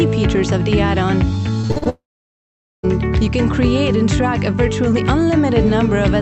features of the add-on. What's important? You can create and track a virtually unlimited number of